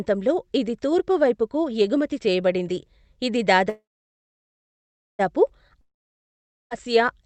ప్రాంతంలో, ఇది తూర్పు వైపుకు ఎగుమతి చేయబడింది, ఇది దాదాపు ఆగ్నేయాసియా